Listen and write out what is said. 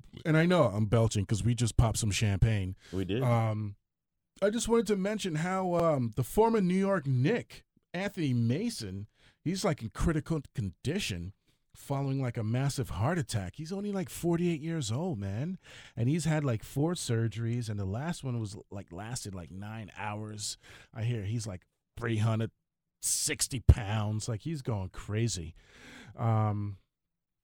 and I know I'm belching because we just popped some champagne. We did. Um, I just wanted to mention how um, the former New York Knick, Anthony Mason, he's like in critical condition following like a massive heart attack. He's only like 48 years old, man. And he's had like four surgeries, and the last one was like lasted like nine hours. I hear he's like 360 pounds. Like he's going crazy. Um,